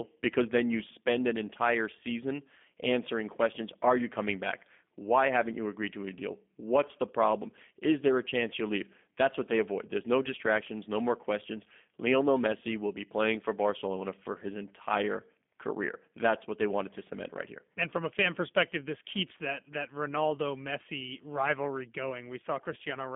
because then you spend an entire season answering questions. Are you coming back? Why haven't you agreed to a deal? What's the problem? Is there a chance you'll leave? That's what they avoid. There's no distractions, no more questions. Lionel Messi will be playing for Barcelona for his entire career. That's what they wanted to cement right here. And from a fan perspective, this keeps that that Ronaldo Messi rivalry going. We saw Cristiano